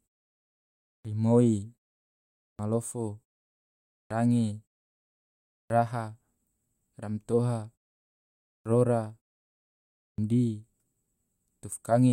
rimoi, malofo, range, raha, ramtoha, rora, tumdi, tufkange,